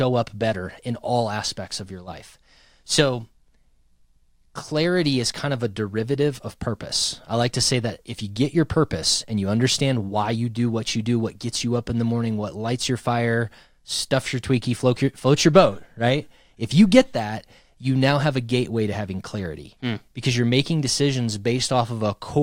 up better in all aspects of your life. So, clarity is kind of a derivative of purpose. I like to say that if you get your purpose and you understand why you do what you do, what gets you up in the morning, what lights your fire, stuffs your tweaky, float your, floats your boat, right? If you get that, you now have a gateway to having clarity mm. because you're making decisions based off of a